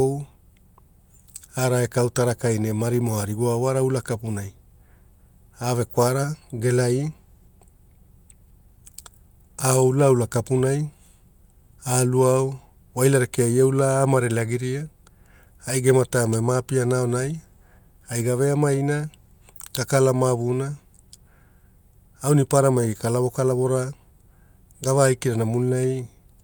aragekau tarakai ne marioarigoao wara ula kapunai, ave kwara gelai, ao ulaula kapuna aluao voira rekea ia ula amareleagiria ai gema taim ema apianao aonai ai gave amaina gakalamavuna, auniparamai kalavo kalavora gavaikirana milenae